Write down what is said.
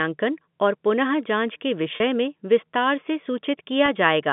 और पुनःजांच के विषय में विस्तार से सूचित किया जाएगा।